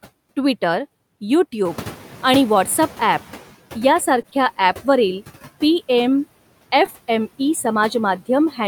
Twitter, YouTube आणि WhatsApp यांसारख्या app वरील पीएम एफएमई समाजमाध्यम